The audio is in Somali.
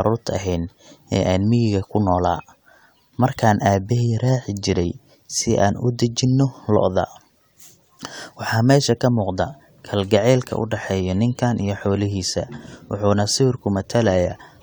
carruurta ahayn ee aan miyiga ku noolaa, markaan aabbahay raaci jiray si aan u daajinno lo'da. Waxaa meesha ka muuqda kalgacaylka u dhexeeya ninkan iyo xoolihiisa, wuxuuna sawirku matalayaa